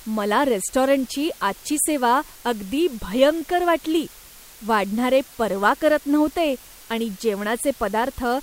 मला रेस्टॉरंटची आजची सेवा अगदी भयंकर वाटली. वाढणारे पर्वा करत नव्हते आणि जेवणाचे पदार्थ